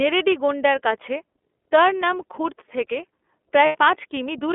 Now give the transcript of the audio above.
নেরেডিগোন্ডার কাছে তরনম খুর্দ থেকে প্রায় পাঁচ কিমি দূরে